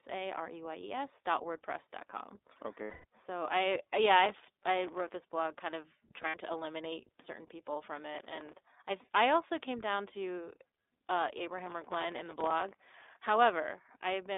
A R E Y E S dot WordPress dot com. Okay. So I, yeah, I, I wrote this blog kind of trying to eliminate certain people from it. And I I also came down to uh, Abraham or Glenn in the blog. However, I have